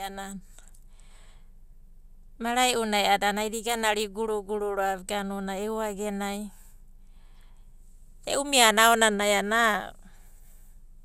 a'ana mara'i'unai a'ana naida igana ro'ava iguruguru ro'ava eu agenai. E'u miana aonanai a'ana a'a